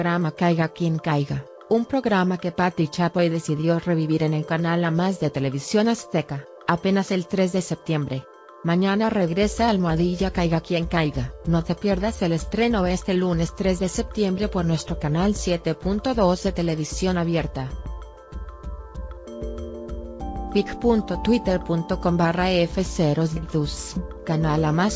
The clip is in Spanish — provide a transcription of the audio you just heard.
programa Caiga quien caiga, un programa que Patti Chapoy decidió revivir en el canal A más de Televisión Azteca, apenas el 3 de septiembre. Mañana regresa Almohadilla Caiga quien caiga. No te pierdas el estreno este lunes 3 de septiembre por nuestro canal 7.2 de televisión abierta. pic.twitter.com f 0 canal a más